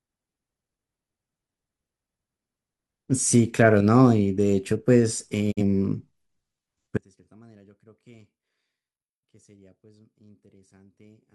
Sí, claro, ¿no? Y de hecho, pues, em, pues